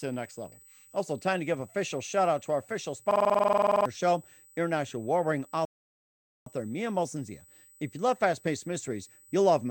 to the next level. Also, time to give official shout out to our official sponsor Show, international warring author Mia Molsonzia. If you love fast paced mysteries, you'll love